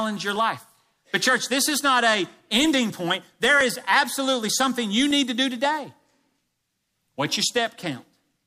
your life. But, church, this is not a ending point. There is absolutely something you need to do today. What's your step count?